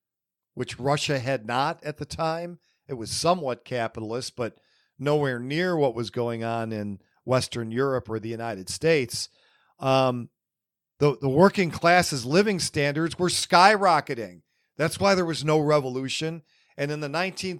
which Russia had not at the time, it was somewhat capitalist, but nowhere near what was going on in Western Europe or the United States. Um, the, the working class's living standards were skyrocketing. That's why there was no revolution. And in the 1930s,